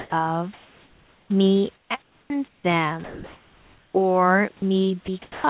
of me and them or me because